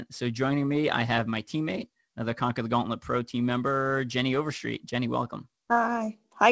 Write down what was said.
So joining me, I have my teammate, another Conquer the Gauntlet Pro team member, Jenny Overstreet. Jenny, welcome. Hi. Hi,